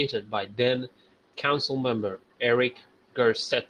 by then-Councilmember Eric Garcetti.